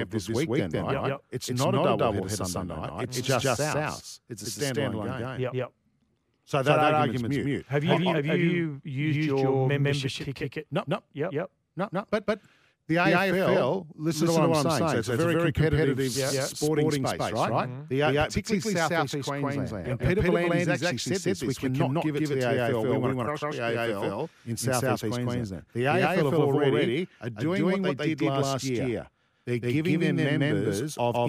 of this week, then, right? Yep. It's not a double header Sunday night. It's mm. just South. It's a standalone game. Yep. So that argument's mute. Have you I, have you used your membership ticket? No. Yep. No. But the AFL, listen to what I'm saying. So it's a very competitive yep. s- sporting space, right? Mm-hmm. The uh, particularly southeast Queensland. Yep. And Peter V'landys actually said this: we cannot give it to the AFL. We want to crush the AFL in southeast Queensland. The AFL have already are doing what they did last year. They're giving their members of